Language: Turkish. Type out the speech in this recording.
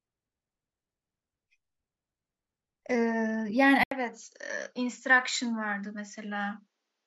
e, yani evet e, Instruction vardı mesela.